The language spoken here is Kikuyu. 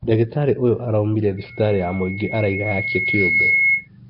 Ndagĩtarĩ ũyũ araũmire thibitarĩ ya mũingĩ araiga yake kĩũmbe